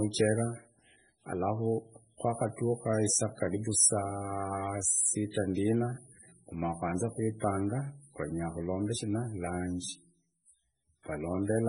mmjeraa alafu wakadukha isaa karibu saa situ ndina kumakwanze kwipanga kwenya klulombe shina lanji, valombe